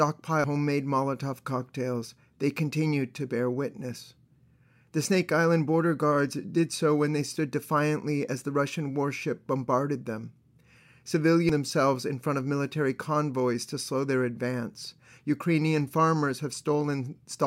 stockpile homemade Molotov cocktails, they continue to bear witness. The Snake Island border guards did so when they stood defiantly as the Russian warship bombarded them. Civilians themselves in front of military convoys to slow their advance. Ukrainian farmers have stolen